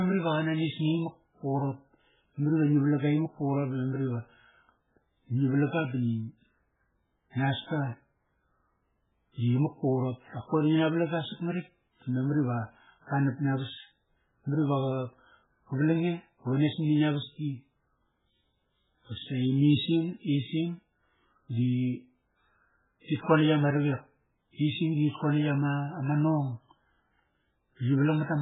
memar iva qana nes nge imak pa qarop. Memar iva ngi valaga imak pa qarop ba memar iva, ngi valaga ba ngi, ngias ka. Di imak pa qarop dap koir ngi na valaga sak ngaritk di memar iva qa nap ngiavas. Memar iva qa, ka valang nge. Ba qa nes mani ngia vaski. Qosaqi missing ising din yi, yit. Konatk ama ravek. Ising di yit konatk ama, ama nong, yi valangmat nama